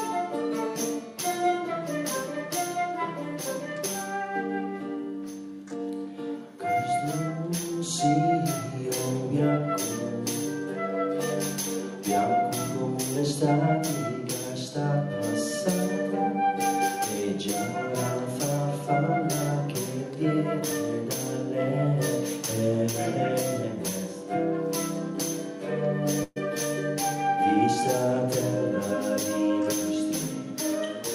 bianco come l'estate che sta passata e già la farfalla che viene dalle lei vista della di